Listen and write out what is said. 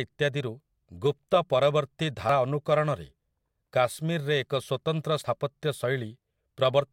ଇତ୍ୟାଦିରୁ ଗୁପ୍ତ ପରବର୍ତ୍ତୀ ଧାରା ଅନୁକରଣରେ କାଶ୍ମୀରରେ ଏକ ସ୍ୱତନ୍ତ୍ର ସ୍ଥାପତ୍ୟ ଶୈଳୀ ପ୍ରବର୍ତ୍ତନ